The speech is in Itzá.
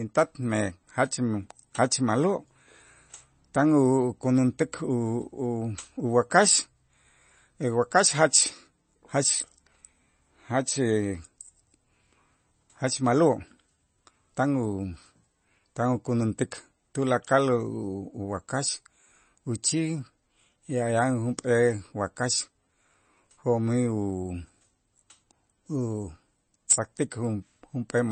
intat me jach m jach ma'lo' tan ukänäntik u- u- uwakax, wakax jach jach jach jach ma'lo' tan u tan ukänäntik tulakal u- uwakax, uchij ya- yan junp'ee wakax jo'mij u- utz'ajtik junp'eel